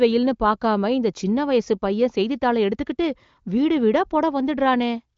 வெயில்னு பாக்காம இந்த சின்ன வயசுப் பையன் செய்தித்தாள எடுத்துகிட்டு வீடு வீடா போட வந்துடறானே...